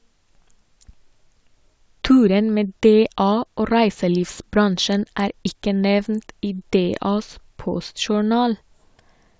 Turen med DA og reiselivsbransjen er ikke nevnt i DAs postjournal.